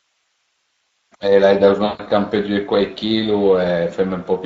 E l'ai da buzugn dë campé giü cuai chilu e feme ën po pi